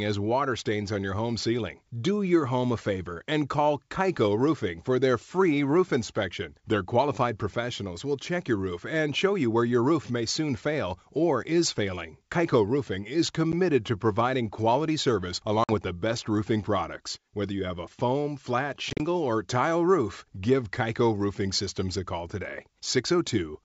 as water stains on your home ceiling. Do your home a favor and call Kaiko Roofing for their free roof inspection. Their qualified professionals will check your roof and show you where your roof may soon fail or is failing. Kaiko Roofing is committed to providing quality service along with the best roofing products. Whether you have a foam, flat, shingle, or tile roof, give Kaiko Roofing Systems a call today. 602